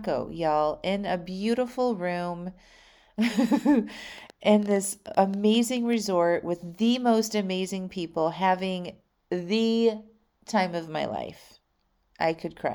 y'all, in a beautiful room. in this amazing resort with the most amazing people having the time of my life. I could cry.